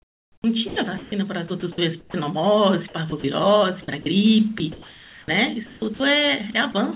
Não tinha vacina para as outras doenças, para cinomose, parvovirose, para gripe, né? Isso tudo é, é avanço